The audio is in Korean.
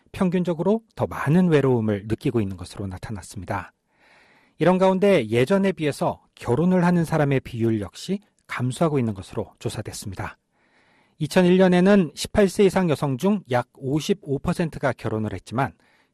평균적으로 더 많은 외로움을 느끼고 있는 것으로 나타났습니다. 이런 가운데 예전에 비해서 결혼을 하는 사람의 비율 역시 감소하고 있는 것으로 조사됐습니다. 2001년에는 18세 이상 여성 중 약 55%가 결혼을 했지만